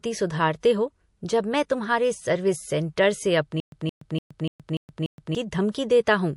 सुधारते हो जब मैं तुम्हारे सर्विस सेंटर से अपनी की धमकी देता हूँ?